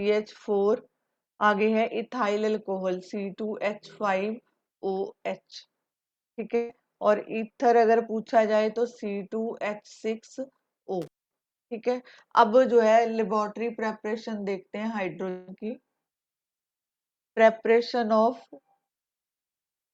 H four आगे है ethyl alcohol C two H five O H ठीक है और इथर अगर पूछा जाए तो C two H six O ठीक है अब जो है लेबोरेटरी प्रेपरेशन देखते हैं हाइड्रोजन की प्रेपरेशन ऑफ